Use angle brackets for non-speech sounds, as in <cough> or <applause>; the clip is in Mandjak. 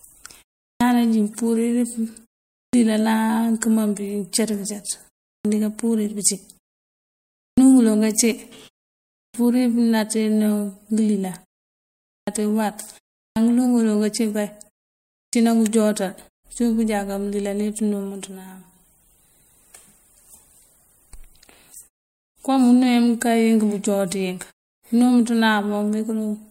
Ñaan najín purirëţ pëlilan náa nukëma bí cat këcat dika purir pëcí. Ngënú ngëloŋ kací <noise> mëmpurir pënaţe ná ngëlilan, kënaţe uwar. ngënú ngëloŋ kací rek ná ngëjooţal cúuwun pëjáka mënlilan unú umënţanana wuŋ. Kom unú wí mënká wí bëjooţ ink unú umënţanna wuŋ mëndiŋ